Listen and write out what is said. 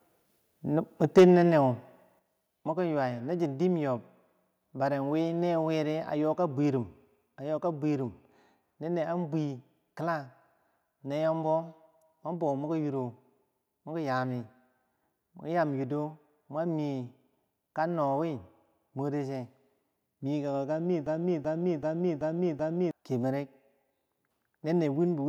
mun ten nenne muki yuwai no chin dim yob bare wi new wiri a yoka burim a yoka burim nenne an bwi kila, nenm bo mwar boki yido muki yami, mwan yam yido kan miye kan nowi mureche, miyeh kako ka miyeh kemere, nenne win bi